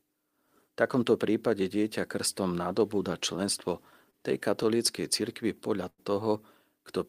V takomto prípade dieťa krstom nadobúda členstvo tej katolíckej cirkvi podľa toho, kto